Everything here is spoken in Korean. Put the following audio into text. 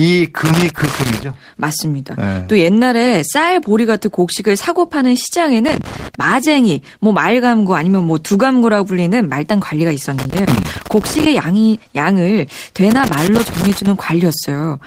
이 금이 그 금이죠. 맞습니다. 네. 또 옛날에 쌀 보리 같은 곡식을 사고 파는 시장에는 마쟁이, 뭐 말감구 아니면 뭐 두감구라고 불리는 말단 관리가 있었는데요. 음. 곡식의 양이 양을 되나 말로 정해주는 관리였어요.